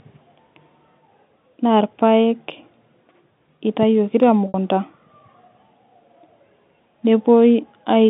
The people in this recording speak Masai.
naa ilpaeyek itayioki temukunda nepuoi